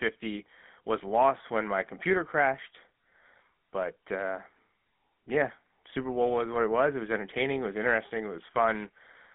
350 was lost when my computer crashed, but uh, yeah, Super Bowl was what it was. It was entertaining. It was interesting. It was fun,